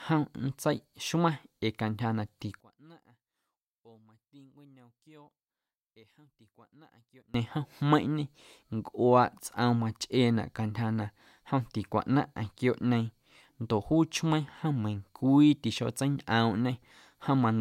jom nntseixmaⁿ ee cantyja na ticwaꞌnaⁿꞌaⁿ oo mati nncweꞌñoom quiooꞌ ee jom ticwaꞌnaⁿꞌaⁿ quiooꞌñeeⁿ jom jmeiⁿꞌñe, ncꞌuaaꞌ tsꞌoom machꞌeenaꞌ cantya na jom ticwaꞌnaⁿꞌaⁿ quiooꞌñeeⁿ ndoꞌ juu chmeiiⁿ jom meiⁿcwii tixotseiñꞌoomꞌñe jom manda̱